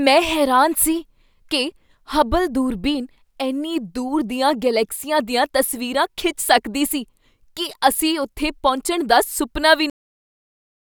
ਮੈਂ ਹੈਰਾਨ ਸੀ ਕੀ ਹਬਲ ਦੂਰਬੀਨ ਇੰਨੀ ਦੂਰ ਦੀਆਂ ਗਲੈਕਸੀਆਂ ਦੀਆਂ ਤਸਵੀਰਾਂ ਖਿੱਚ ਸਕਦੀ ਸੀ ਕੀ ਅਸੀਂ ਉੱਥੇ ਪਹੁੰਚਣ ਦਾ ਸੁਪਨਾ ਵੀ